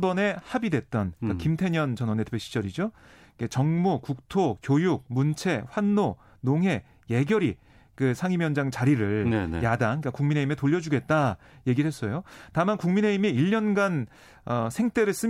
합의됐던 그러니까 음. 김태년 전 원내대표 시절이죠. 정무, 국토, 교육, 문체, 환노, 농해, 예결위 그 상임위원장 자리를 네네. 네. 야당, 그러니까 국민의힘에 돌려주겠다 얘기를 했어요. 다만 국민의힘이 1년간 어, 생떼를